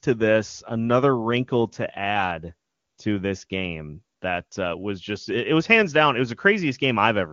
to this, another wrinkle to add to this game that uh, was just it, it, was hands down it was the craziest game I've ever